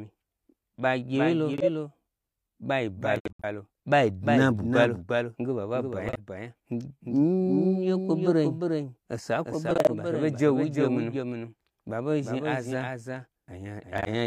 ɓa gye wyelo ɓai balo ɓai dna bwugbalo nge ɓa ɓa ba nya nnn ye kwo ɓolo nyi osa nkwo bolo nyi ɓato ɓei je wu ngye mi nu ɓaɓo zhni aza anya